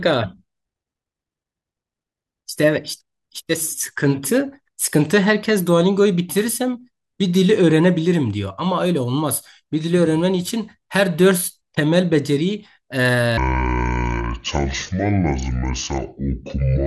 kanka İşte evet işte, işte sıkıntı sıkıntı herkes Duolingo'yu bitirirsem bir dili öğrenebilirim diyor. Ama öyle olmaz. Bir dili öğrenmen için her dört temel beceriyi eee, çalışman lazım. Mesela okuma,